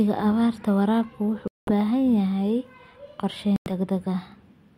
abaarta, waraabku wuxuu baahan yahay qorshe degdeg ah.